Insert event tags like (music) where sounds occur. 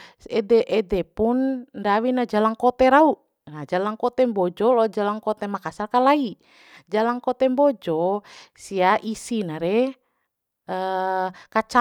ede ede pun ndawi na jalangkote rau jalangkote mbojo lao jalangkote makasar ka lai jalangkote mbojo sia isi na re (hesitation)